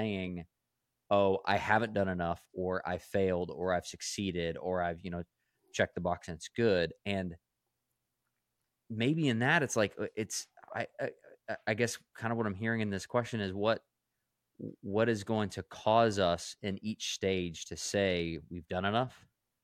saying oh i haven't done enough or i failed or i've succeeded or i've you know check the box and it's good. And maybe in that it's like uh, it's I, I I, guess kind of what I'm hearing in this question is what what is going to cause us in each stage to say we've done enough